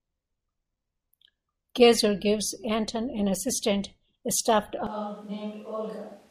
Geser gives Anton an assistant, a stuffed owl named Olga.